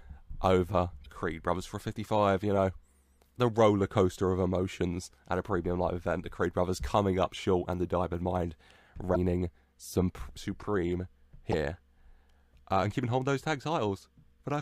over Creed brothers for 55. You know, the roller coaster of emotions at a premium live event. The Creed brothers coming up short, and the Diamond Mine reigning some supreme here, uh, and keeping hold of those tag titles for